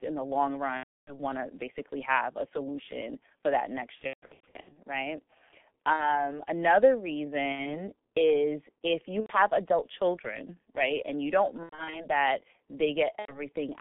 in the long run want to basically have a solution for that next generation right um, another reason is if you have adult children, right, and you don't mind that they get everything